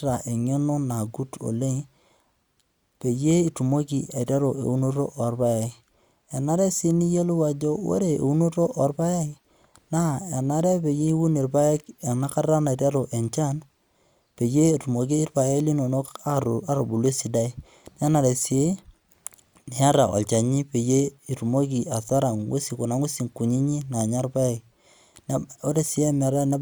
eng'eno nagut oleng peyie itumoki aiteru eunoto orpaek. Enare sii niyiolou ajo ore eunoto orpaek naa enare piun irpaek enakata naiteru enchan peyie etumoki irpaek linonok aatubulu esidai. Nenare sii niata olchani peyie itumoki ataara ng'wesi kuna ng'wesi kunyinyi naanya irpaek. Ore sii metabau